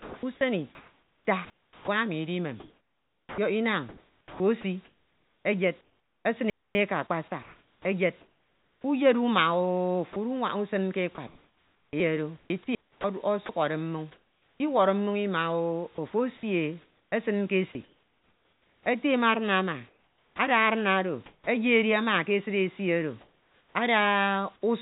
usen ita, iwa emi idimem ọyọhọ inan ofo esii eyed, esin ke akpasa eyed, unwaña usin ke ekpad etie do ọsukhọre mmọñ, iwọrọ mmọñ ima--o, ofo esine esin ke esi etem aren ama ada arin oro eyed ke esid esi oro ada usuñ